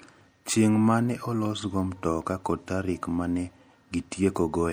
Chieng' ma ne olosgo mtoka kod tarik ma ne gitiekoe